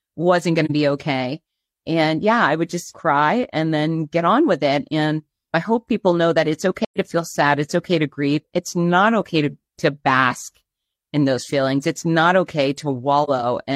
wasn't going be okay. And yeah, I would just cry and then get on with it. And I hope people know that it's okay to feel sad. It's okay to grieve. It's not okay to, to bask in those feelings. It's not okay to wallow.